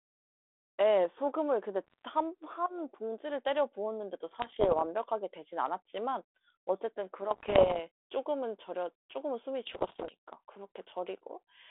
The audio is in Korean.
예, 소금을 근데 한, 한 봉지를 때려 부었는데도 사실 완벽하게 되진 않았지만 어쨌든 그렇게 조금은 절여, 조금은 숨이 죽었으니까 그렇게 절이고